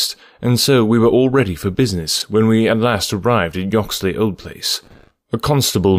and so we were all ready for business when we at last arrived at Yoxley Old Place. A constable